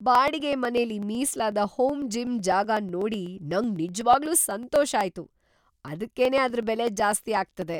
ಬಾಡಿಗೆ ಮನೆಲಿ ಮೀಸಲಾದ ಹೋಮ್ ಜಿಮ್ ಜಾಗನ್ ನೋಡಿ ನಂಗ್ ನಿಜ್ವಾಗ್ಲೂ ಸಂತೋಷ ಆಯ್ತು - ಅದಕ್ಕೇನೆ ಅದ್ರ ಬೆಲೆ ಜಾಸ್ತಿ ಆಗ್ತದೆ.